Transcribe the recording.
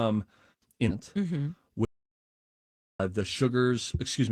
from an plant, mm-hmm. which the sugars, excuse me,